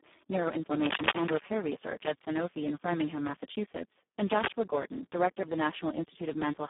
neuroinflammation, and repair research at Sanofi in Framingham, Massachusetts, and Joshua Gordon, director of the National Institute of Mental